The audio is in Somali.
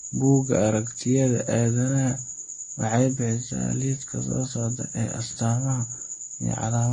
Bugga Aragtiyaha Aadanaha waxay bixisaa liiska soo socda ee astaamaha iyo calaamadaha